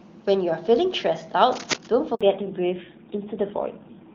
when you are feeling stressed out don't forget to breathe into the void